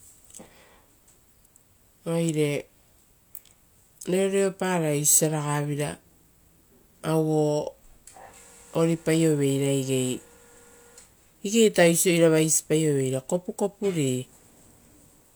Oire reoreparai auoiava oisio osia ragaivira auo oripaio veira igei. Igeita oisio oira vaisipaioveira kopukopuri.